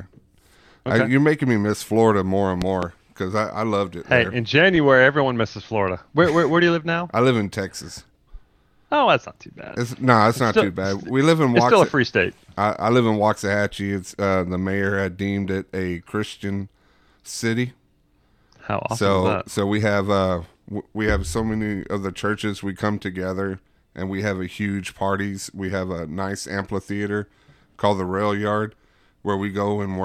Okay. I, you're making me miss Florida more and more because I, I, loved it. Hey, there. in January, everyone misses Florida. Where, where, where do you live now? I live in Texas. Oh, that's not too bad. It's, no, it's, it's not still, too bad. We live in. Waxah- it's still a free state. I, I live in Waxahachie. It's uh, the mayor had deemed it a Christian city, how awesome so, So we have uh, we have so many of the churches we come together and we have a huge parties. We have a nice amphitheater called the Rail Yard where we go and